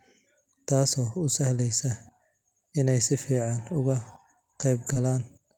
taas oo usahleysa in ey sifican ugaqeyb galaan